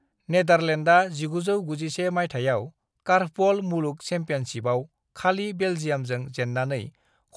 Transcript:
नेदारलेण्डआ 1991 मायथाइयाव कार्फबल मुलुग चेम्पियनशिपआव खालि बेलजियामजों जेननानै